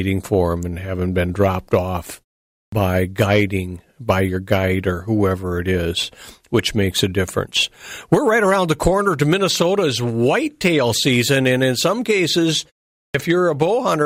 for them and having been dropped off by guiding by your guide or whoever it is which makes a difference. We're right around the corner to Minnesota's whitetail season, and in some cases, if you're a bow hunter,